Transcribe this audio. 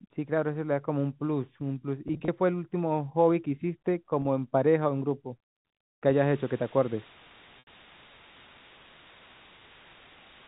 Sí, claro, eso le da como un plus, un plus. ¿Y qué fue el último hobby que hiciste como en pareja o en grupo que hayas hecho, que te acuerdes?